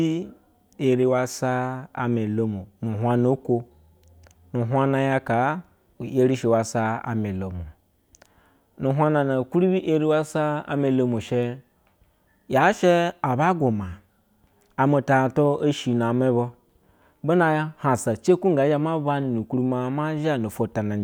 eri wa sa ame olom nuuhwa jna uko. Nuuhwajna nya kaa, u eri shi wasa amɛolom o. Nuuhwajna ukwa uribi eri wa sa ameolom she, yaa she aba gwuma, amɛ tuhajtu o shino amɛ bu. Bu na hansa ce ku-j gee zhe ma banɛ nu-ukwuribi maa ma zha na-ofwo tenejɛɛ?